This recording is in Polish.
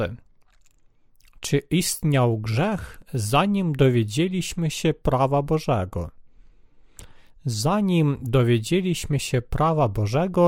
Czy istniał grzech, zanim dowiedzieliśmy się prawa Bożego? Zanim dowiedzieliśmy się prawa Bożego,